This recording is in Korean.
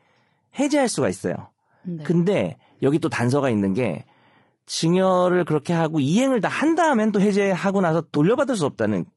해제할 수가 있어요. 네. 근데 여기 또 단서가 있는 게 증여를 그렇게 하고 이행을 다 한 다음엔 또 해제하고 나서 돌려받을 수 없다는